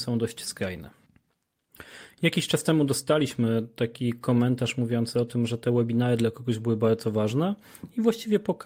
są dość skrajne. Jakiś czas temu dostaliśmy taki komentarz mówiący o tym, że te webinary dla kogoś były bardzo ważne i właściwie po